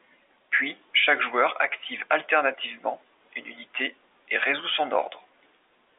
Puis chaque joueur active alternativement une unité et résout son ordre.